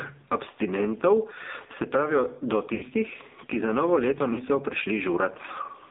abstinentov, se pravi do tistih, ki za novo leto niso prišli žurat.